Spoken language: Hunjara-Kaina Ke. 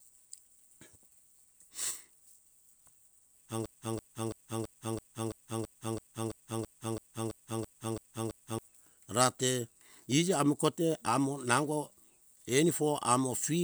angato rate iji amu kote amo nango enifo amo fi